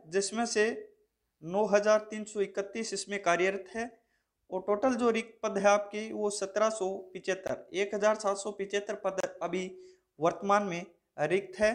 जिसमें से 9,331 इसमें कार्यरत है और टोटल जो रिक्त पद है आपके वो सत्रह सौ पिचहत्तर एक हज़ार सात सौ पिचहत्तर पद अभी वर्तमान में रिक्त है